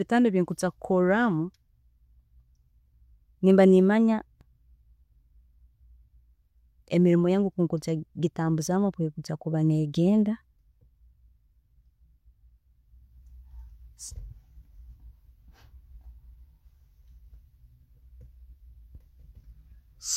bitaano ebi nkuba nkujya kukorramu, nimba nimanya, emirimo yange oku kunjya kugitambuzaamu okwekujya kuba negenda